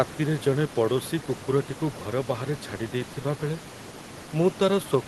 ରାତିରେ ଜଣେ ପଡ଼ୋଶୀ କୁକୁରଟିକୁ ଘର ବାହାରେ ଛାଡ଼ିଦେଇଥିବାବେଳେ ମୁଁ ତା'ର